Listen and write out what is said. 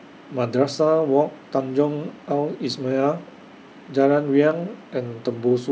Madrasah Wak Tanjong Al Islamiah Jalan Riang and Tembusu